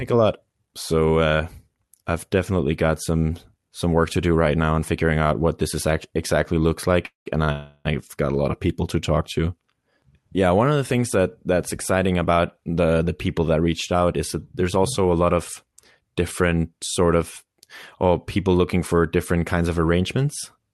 think a lot. So uh, I've definitely got some some work to do right now in figuring out what this is act- exactly looks like, and I've got a lot of people to talk to. Yeah, one of the things that that's exciting about the the people that reached out is that there's also a lot of different sort of oh, people looking for different kinds of arrangements.